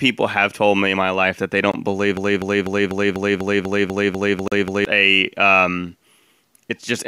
people have told me in my life that they don't believe a, um, it's just